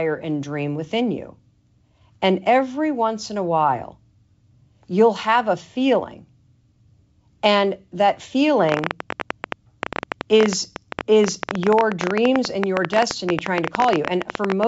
and dream within you. And every once in a while, you'll have a feeling. And that feeling is is your dreams and your destiny trying to call you. And for most